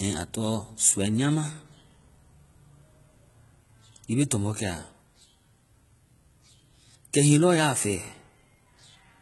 and a tɔŋ suuɛ nyama. I be tɔmbɔkɛa. Kɛ hiŋi lɔɔ ya fɛ